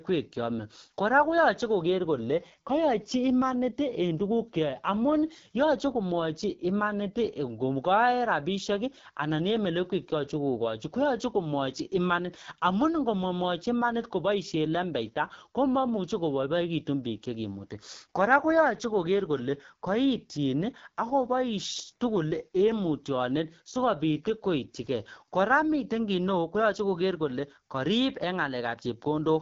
cheome kora koyochei koker kole kayochi imanit en tukuk cheoe amun yochei komwochi imanit ngoka en rabishek anan en melekwek cheyochei kokochi koyochi komwochi imanit amun ngomamwochi imanit koboishe lembeita komaimuchi kopoipoikitun biik chekimuti kora koyochei koker kole kaityi akobois tugul en mutyonet sikobit koityikei kora miten kiit neo koyochei koker kole karip eng' ng'alekab chepkondok